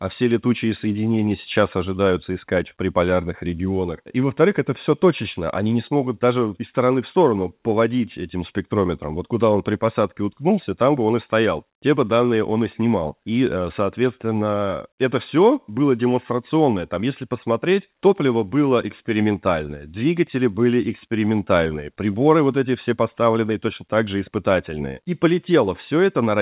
а все летучие соединения сейчас ожидаются искать в приполярных регионах. И во-вторых, это все точечно. Они не смогут даже из стороны в сторону поводить этим спектрометром. Вот куда он при посадке уткнулся, там бы он и стоял. Те бы данные он и снимал. И, э, соответственно, это все было демонстрационное. Там, если посмотреть, топливо было экспериментальная, двигатели были экспериментальные, приборы вот эти все поставленные точно так же испытательные. И полетело все это на